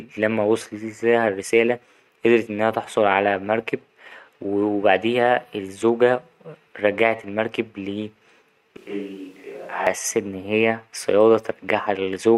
لما وصلتلها الرسالة قدرت إن هي تحصل على مركب وبعديها الزوجة رجعت المركب لـ - الـ ـ على أساس إن هي الصيادة ترجعها لزوجها